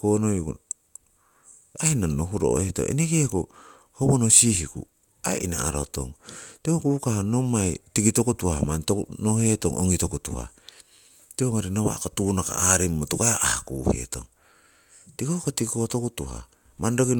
o'koinoku aii nongno huro o'hetong enekeko howono sihiku aii ina'roh tong. Tiko hoko kukah tiko oh nommai tikiko toku tuhah aii manni no'heton ong ongi toku tuhah, aii tiwongori nawa'ko tunaka aaringmotuku aii ahkuhetong. Tiko hoko tikiko toku tuhah manni roki